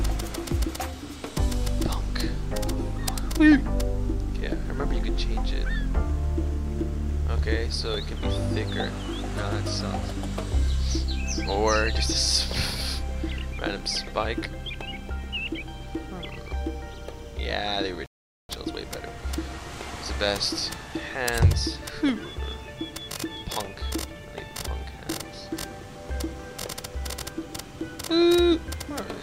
Punk. Yeah, I remember you could change it. Okay, so it can be thicker. No, that sucks. Or just a random spike. Hmm. Yeah, the original's way better the best. Hands. Punk. I need punk hands. where are they?